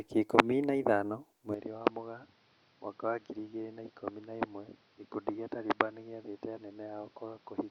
ikũmi na ithano mweri wa Mũgaa mwaka wa ngiri igĩrĩ na ikũmi na ĩmwe gĩkundi gĩa Taliban nĩgĩathĩte anene ao kwaga kũhikia